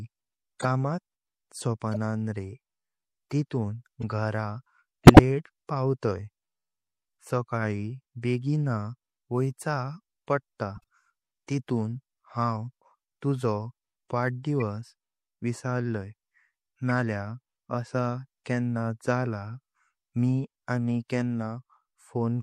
कामत सोपनां रे तितून घरां लेट पावतां सकाली बेगीं वैचो पडता तितून हांव तुझो वड्डीवस विसरलई नालय आसा किण्णा जाला मि आनी किण्णा फोन